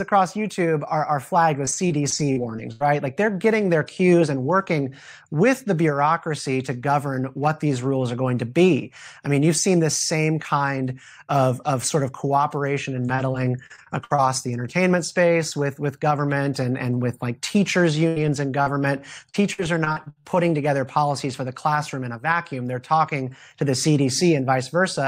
across YouTube are, are flagged with CDC warnings, right? Like they're getting their cues and working with the bureaucracy to govern what these rules are going to be. I mean, you've seen this same kind of, of sort of cooperation and meddling across the entertainment space with, with government and, and with like teachers unions and government. Teachers are not putting together policies for the classroom in a vacuum. They're talking to the CDC and vice versa